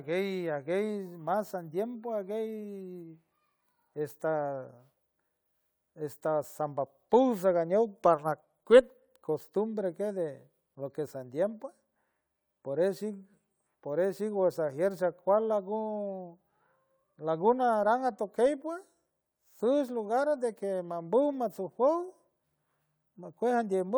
laguey aguey más andiem guey esta esta sanbapu sangañey parra cuet costumbre que de lo que sandiem pue por eso shic, por eso shic sajier shacual agu laguna aran atoquei pue shus lugar de que mambu mamsofup macue